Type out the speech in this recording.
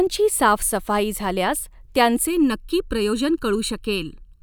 साफ़सफ़ाई झाल्यास त्यांचे नक्की प्रयोजन कळू शकेल.